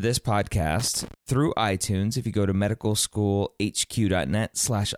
this podcast through iTunes if you go to medicalschoolhq.net slash